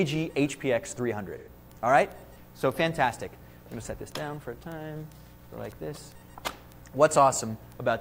AG HPX 300. All right? So fantastic. I'm going to set this down for a time, like this. What's awesome about